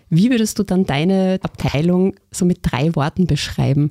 wie würdest du dann deine Abteilung so mit drei Worten beschreiben?